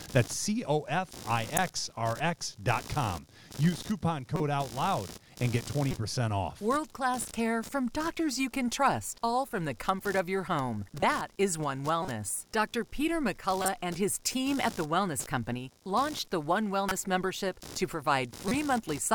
That's C O F I X R X.com. Use coupon code out loud and get 20% off. World class care from doctors you can trust, all from the comfort of your home. That is One Wellness. Dr. Peter McCullough and his team at The Wellness Company launched the One Wellness membership to provide free monthly